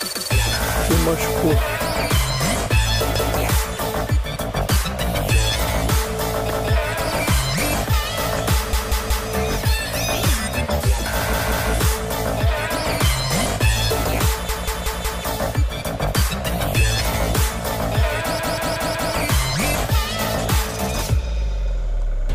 aqui machucou.